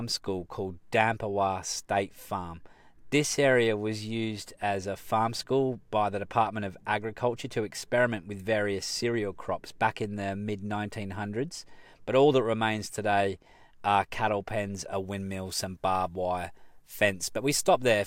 school called Dampawa State Farm. This area was used as a farm school by the Department of Agriculture to experiment with various cereal crops back in the mid 1900s, but all that remains today are cattle pens, a windmill, some barbed wire fence. But we stopped there